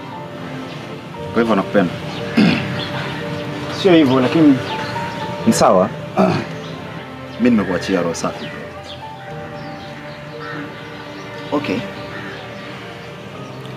Kwa hivyo anakupenda? Sio hivyo, lakini ni sawa. Ah. Mimi nimekuachia roho safi. Okay.